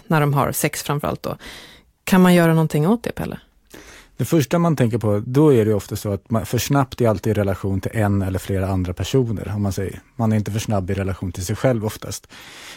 när de har sex framförallt då. Kan man göra någonting åt det, Pelle? Det första man tänker på, då är det ofta så att man, för snabbt är alltid i relation till en eller flera andra personer, om man säger. Man är inte för snabb i relation till sig själv oftast.